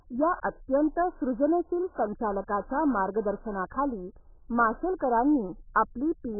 या अत्यंत सृजनशील संचालकाच्या मार्गदर्शनाखाली, माशेलकरांनी आपली